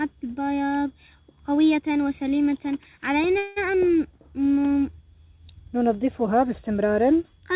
البياض قوية وسليمة علينا أن ننظفها باستمرار